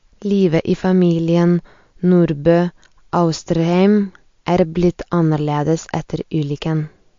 Livet i familien Nordbø Austrheim er blitt annerledes etter ulykken.